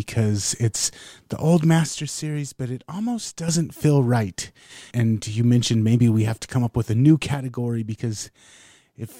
because it's the Old Master series, but it almost doesn't feel right. And you mentioned maybe we have to come up with a new category because it